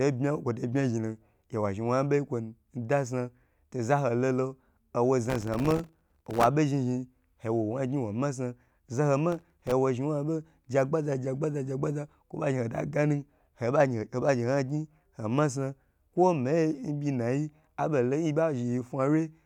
bma kwo to bmi zhilo to wa zhn woya boyi kwonu nda sna to zaho lolo owo zna zna ma owa bo zhn zhn ahe wo wa yam gyn wo ma sna zo ho ma agye wo zhn wo yan abo ja gba za jagba za jagbaza ko ba hota gan, hobage hobage ohoyan gyn ona sna kwo me byi nayi abo lo yi ba zhi yi fa wye